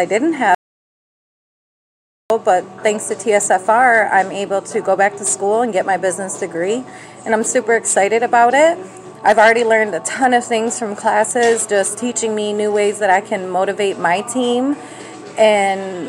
didn't have but thanks to TSFR, I'm able to go back to school and get my business degree and I'm super excited about it. I've already learned a ton of things from classes, just teaching me new ways that I can motivate my team and